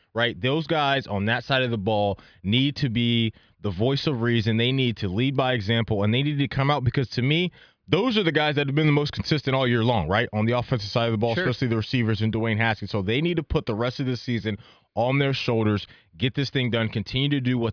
right? Those guys on that side of the ball need to be the voice of reason. They need to lead by example and they need to come out because to me, those are the guys that have been the most consistent all year long, right? On the offensive side of the ball, sure. especially the receivers and Dwayne Haskins. So they need to put the rest of the season on their shoulders, get this thing done, continue to do what